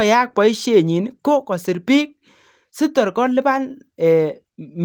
sikoyaak boishenyi, ko kosir biik si koi kolipan